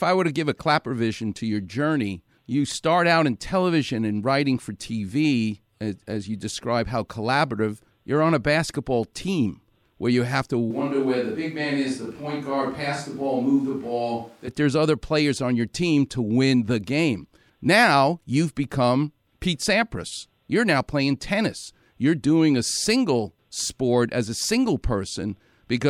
I were to give a Klapper version to your journey you start out in television and writing for TV, as, as, you describe how collaborative, you're on a basketball team where you have to wonder where the big man is, the point guard, pass the ball, move the ball, that there's other players on your team to win the game. Now you've become Pete Sampras. You're now playing tennis. You're doing a single sport as a single person